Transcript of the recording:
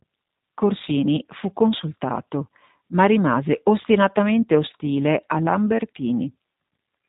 Corsini fu consultato, ma rimase ostinatamente ostile a Lambertini.